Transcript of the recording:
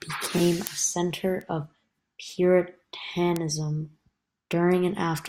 became a centre of Puritanism during and after